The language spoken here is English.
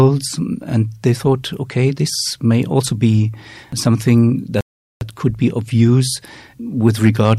novels, and they thought, okay, this may also be something that could be of use with regard